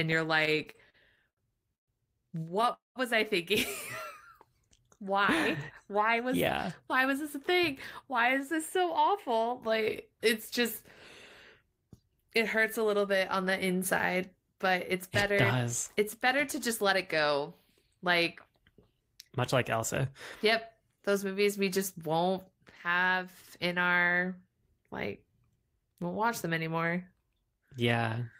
and you're like what was I thinking? why? Why was yeah. why was this a thing? Why is this so awful? Like it's just it hurts a little bit on the inside but it's better. It does. It's better to just let it go. Like, much like Elsa. Yep. Those movies we just won't have in our, like, won't watch them anymore. Yeah.